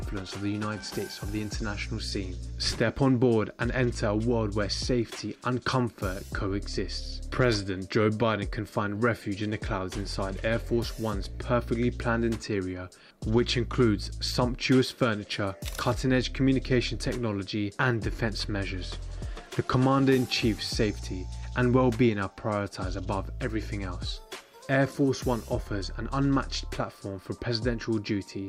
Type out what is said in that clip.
influence of the United States on the international scene. Step on board and enter a world where safety and comfort coexists. President Joe Biden can find refuge in the clouds inside Air Force One's perfectly planned interior which includes sumptuous furniture, cutting-edge communication technology and defence measures. The Commander-in-Chief's safety and well-being are prioritised above everything else. Air Force One offers an unmatched platform for presidential duties